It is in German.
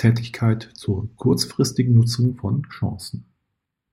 Geschäftstätigkeit zur kurzfristigen Nutzung von Chancen.